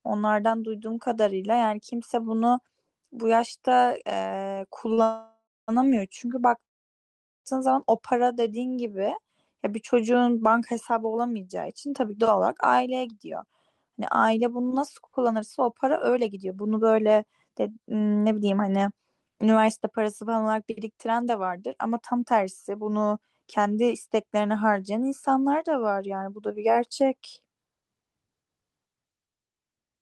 Onlardan duyduğum kadarıyla yani kimse bunu bu yaşta e, kullanamıyor. Çünkü baktığın zaman o para dediğin gibi ya bir çocuğun banka hesabı olamayacağı için tabii doğal olarak aileye gidiyor. Hani aile bunu nasıl kullanırsa o para öyle gidiyor. Bunu böyle de, m, ne bileyim hani üniversite parası falan olarak biriktiren de vardır. Ama tam tersi bunu kendi isteklerine harcayan insanlar da var yani bu da bir gerçek.